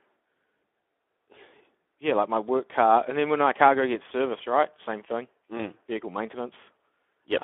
yeah, like my work car, and then when my cargo gets service, right? Same thing. Mm. Vehicle maintenance. Yep.